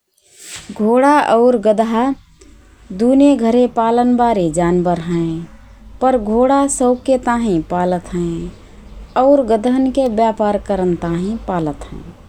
घोडा और गदहा दुने घरमे पालनबारे जानबर हएँ । पर घोडा शौखके ताहिँ पालत हएँ और गदहाके व्यापार करन ताहिँ पालत हएँ